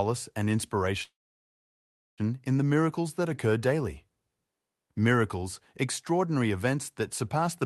solace and inspiration in the miracles that occur daily miracles, extraordinary events that surpass the